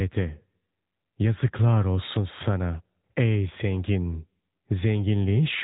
Yazıklar olsun sana ey zengin! Zenginliğin